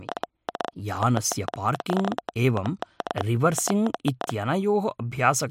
यानस्य पार्किङ्ग् एवं रिवर्सिङ्ग् इत्यनयोः अभ्यासकाले